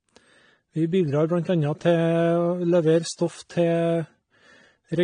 Vi bidrar blant anna til å levere stoff til